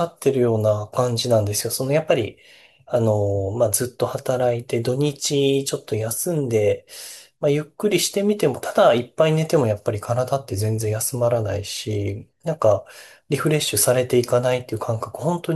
ゃってるような感じなんですよ。その、やっぱり、あの、まあ、ずっと働いて、土日ちょっと休んで、まあ、ゆっくりしてみても、ただいっぱい寝てもやっぱり体って全然休まらないし、なんか、リフレッシュされていかないっていう感覚、本当